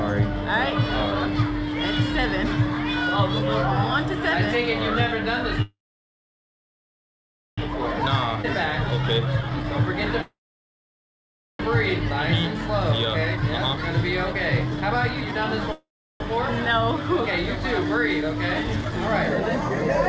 right. All right. All right. breathe nice and slow, yeah. Uh, okay? Yeah, uh-huh. you're gonna be okay. How about you? You done this before? No. Okay, you too. Breathe, okay? All right.